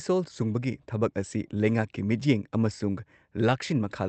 salt ꯁꯨꯡꯕꯒꯤ ꯊꯕꯛ ꯑꯁꯤ ꯂꯩꯉꯥꯛꯀꯤ ꯃꯤꯠꯌꯦꯡ ꯑꯃꯁꯨꯡ ꯂꯥꯛꯁꯤꯟ ꯃꯈꯥꯗ